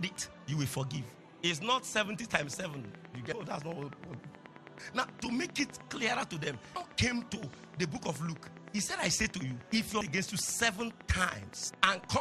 the it, you will forgive. It's not 70 times seven, you get No, that's not what, what. Now, to make it clearer to them, now came to the book of Luke. He said, I say to you, if your against you seven times and comes